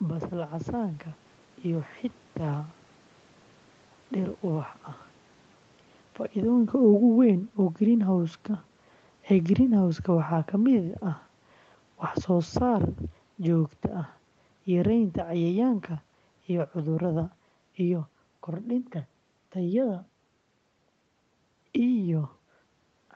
basal casaanka, iyo xitaa dhir ubax ah. Faa’iidooyinka ugu weyn ee greenhouse-ka waxaa ka mid ah wax-soo-saar joogto ah, yareynta cayayaanka iyo cudurrada, iyo kordhinta tayada iyo